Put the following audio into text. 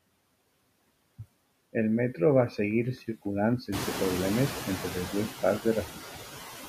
El metro va seguir circulant sense problemes entre les dues parts de la ciutat.